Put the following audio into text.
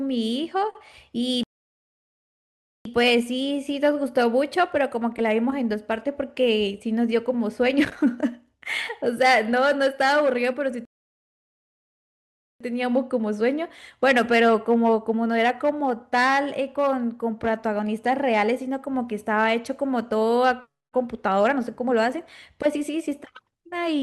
mi hijo y pues sí, sí nos gustó mucho, pero como que la vimos en dos partes porque sí nos dio como sueño. O sea, no, no estaba aburrido, pero sí teníamos como sueño. Bueno, pero como, como no era como tal eh, con, con protagonistas reales, sino como que estaba hecho como todo a computadora, no sé cómo lo hacen. Pues sí, sí, sí estaba buena y,